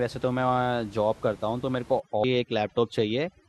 वैसे तो मैं जॉब करता हूँ तो मेरे को लिए एक लैपटॉप चाहिए